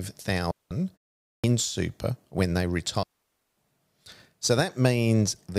in super when they retire. So that means the